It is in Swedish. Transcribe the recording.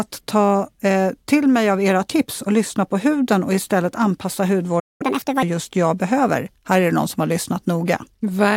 att ta eh, till mig av era tips och lyssna på huden och istället anpassa hudvården efter vad just jag behöver. Här är det någon som har lyssnat noga.